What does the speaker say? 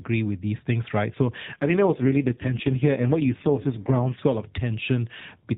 agree with these things, right? So I think that was really the tension here. And what you saw was this groundswell of tension